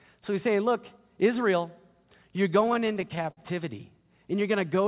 So he's saying, Look, Israel, you're going into captivity, and you're going to go